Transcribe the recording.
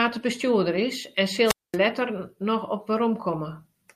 wa't de bestjoerder is en sil letter noch op weromkomme.